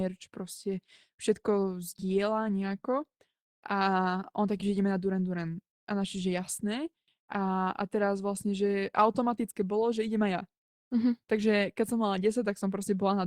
merch, proste všetko zdieľa nejako. A on taký, že ideme na Duran Duran. A naši, že jasné. A, a teraz vlastne, že automatické bolo, že idem aj ja. Mm-hmm. Takže keď som mala 10, tak som proste bola na